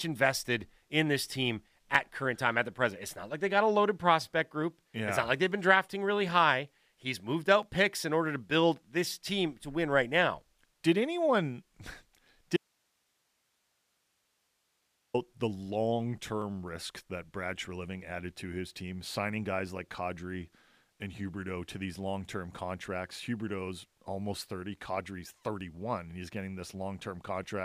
invested in this team at current time, at the present. It's not like they got a loaded prospect group. Yeah. It's not like they've been drafting really high. He's moved out picks in order to build this team to win right now. Did anyone did about the long term risk that Brad Treliving added to his team, signing guys like Kadri and Huberdeau to these long term contracts. Huberdeau's almost 30, Kadri's 31, and he's getting this long term contract.